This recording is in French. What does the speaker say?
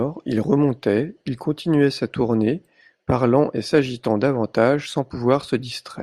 il remontait, il continuait sa tournée, parlant et s'agitant davantage, sans pouvoir se distraire.